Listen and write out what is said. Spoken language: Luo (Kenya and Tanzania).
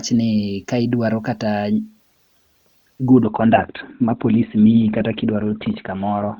wachni ka idwaro kata goos conduct ma polis miyi kata kidwaro tich kamoro,